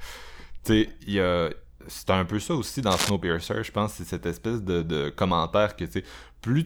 tu sais, a... C'est un peu ça aussi dans Snowpiercer, je pense, c'est cette espèce de, de commentaire que, tu sais, plus